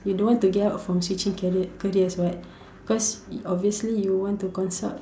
you don't want to get out from switching career careers [what] because obviously you want to consult